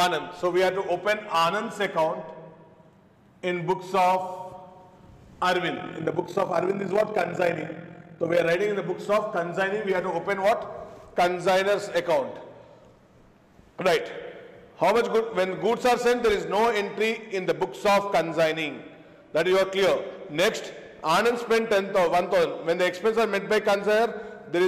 Anand so we have to open Anand's account in books of Arvind in the books of Arvind is what consignee so we are writing in the books of consignee we have to open what consigner's account Right. How much good, when goods are sent, there is no entry in the books of consignee. That you are clear. Next, Anand spent 10,000. When the expenses are met by consigner, there